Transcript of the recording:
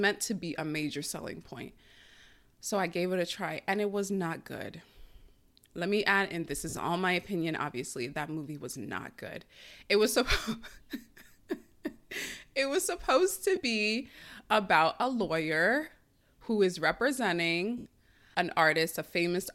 meant to be a major selling point. So I gave it a try, and it was not good. Let me add, and this is all my opinion, obviously, that movie was not good. It was supposed. it was supposed to be about a lawyer who is representing an artist, a famous